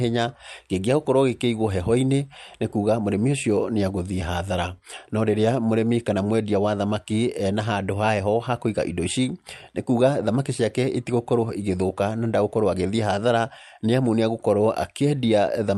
naihenya, kĩngĩaga gũkorwo gĩkĩigwo heho-inĩ, nĩ kuuga mũrĩmi ũcio nĩ egũthiĩ hathara. No rĩrĩa mũrĩmi kana mwendia wa thamaki, ena handũ ha heho ha kũiga indo ici, nĩ kuuga thamaki ciake itigũkorwo igĩthũka, na ndagũkorwo agĩthiĩ hathara. Nĩ amu nĩ agũkorwo akĩendia